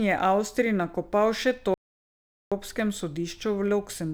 je Avstriji nakopal še evropskem sodišču v Luksemburgu.